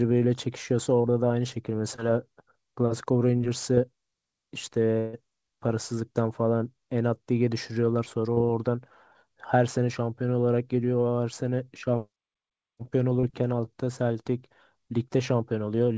birbiriyle çekişiyorsa orada da aynı şekilde. Mesela Glasgow Rangers'ı işte parasızlıktan falan en alt lige düşürüyorlar. Sonra o oradan her sene şampiyon olarak geliyor. O her sene şampiyon olurken altta Celtic ligde şampiyon oluyor.